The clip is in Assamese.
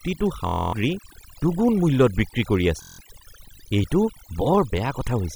প্ৰতিটো সামগ্ৰী দুগুণ মূল্যত বিক্ৰী কৰি আছে। এইটো বৰ বেয়া কথা